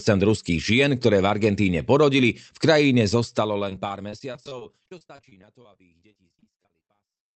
ruských žien, ktoré v Argentíne porodili, v krajine zostalo len pár mesiacov, čo stačí na to, aby ich deti získali pas.